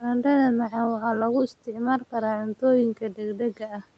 Baradhada macaan waxaa loo isticmaali karaa cuntooyinka degdegga ah.